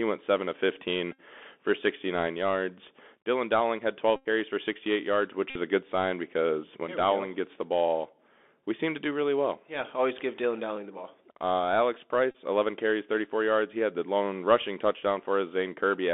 went 7 to 15 for 69 yards. Dylan Dowling had 12 carries for 68 yards, which is a good sign because when Dowling go. gets the ball, we seem to do really well. Yeah, always give Dylan Dowling the ball. Uh, Alex Price, 11 carries, 34 yards. He had the lone rushing touchdown for us. Zane Kirby